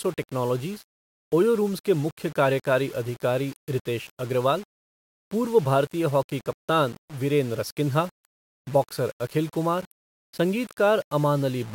technologies, OYO Rooms के मुख्य कार्यकारी अधिकारी रितेश अग्रवाल, पूर्व भारतीय हॉकी कप्तान वीरेन रसकिन्हा, बॉक्सर अखिल कुमार, संगीतकार अमान अली